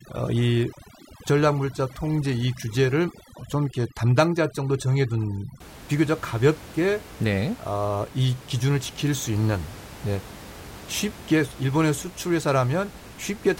어, 이 전략물자 통제 이 규제를 좀 이렇게 담당자 정도 정해둔 비교적 가볍게 네. 어, 이 기준을 지킬 수 있는 네. 쉽게 일본의 수출 회사라면 쉽게